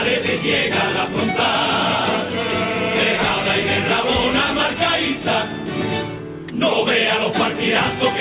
paredes llega a la frontal. Dejada y de Rabona marca Isa. No vea los partidazos que